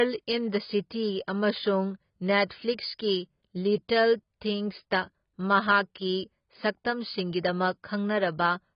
in the city ꯑꯃꯁꯨꯡ ꯅꯦꯠꯐ꯭ꯂꯤꯛꯁꯀꯤ little ꯊꯤꯡꯁꯇ ꯃꯍꯥꯛꯀꯤ ꯁꯛꯇꯝꯁꯤꯡꯒꯤꯗꯃꯛ ꯈꯪꯅꯔꯕ